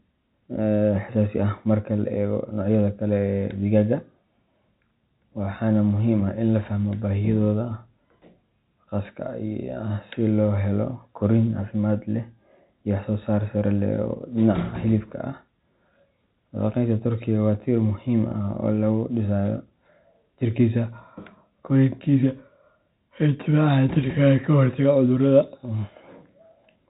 ah marka loo eego noocyada kale ee digaagga, waxaana muhiim ah in la fahmo baahiyahooda khaaska ah si loo helo korriin caafimaad leh iyo wax-soo-saar sare oo dhinaca hilibka ah. Nafaqeynta turkiga waa tiir muhiim ah oo lagu dhisayo jirkiisa, korriinkiisa iyo difaaca jirka ee ka hortaga cudurrada.